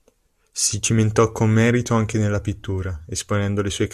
Si cimentò con merito anche nella pittura, esponendo le sue